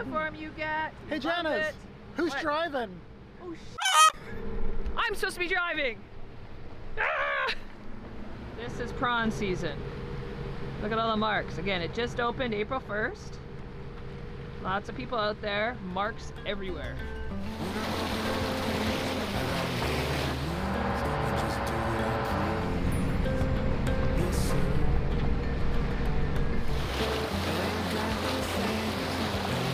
uniform you get. Hey Janice, who's what? driving? Oh shit. I'm supposed to be driving. Ah! This is prawn season. Look at all the marks. Again, it just opened April 1st. Lots of people out there, marks everywhere.